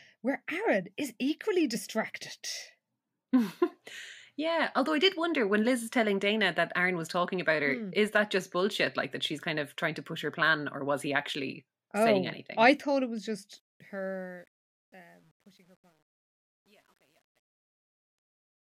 where Aaron is equally distracted. Yeah, although I did wonder when Liz is telling Dana that Aaron was talking about her, mm. is that just bullshit? Like that she's kind of trying to push her plan, or was he actually oh, saying anything? I thought it was just her um, pushing her plan. Yeah. Okay. Yeah. Same. But